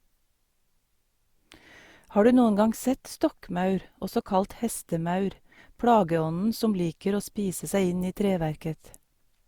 Har du noen gang sett stokkmaur, også kalt hestemaur, plageånden som liker å spise seg inn i treverket?